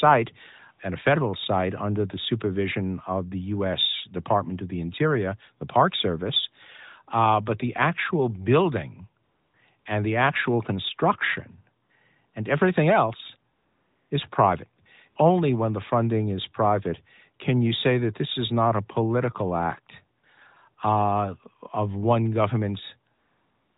site, and a federal side under the supervision of the U.S. Department of the Interior, the Park Service, uh, but the actual building and the actual construction and everything else is private. Only when the funding is private can you say that this is not a political act uh, of one government